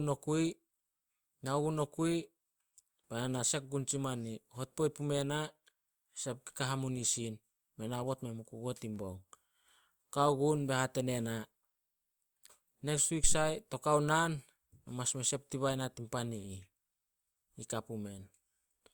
nokui- nao gun nokui bai na na sek gun tsi mani. Hot poit pume na, sep gun gan hamunisin, men aobot mu kukuo tin bong. Kao gun be hate ne na, neks wik sai to kao naan, no mas me sep dibai na tin pan i ih, yi ka pumen.